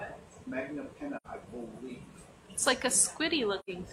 Magna penna, I believe. It's like a squiddy looking thing.